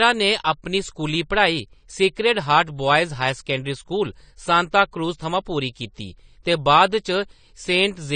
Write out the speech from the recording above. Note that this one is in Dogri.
ने अपनी स्कूली पढ़ाई Sacred Heart Boys High School, Santacruz थमां पूरी कीती, ते बाद च सेंट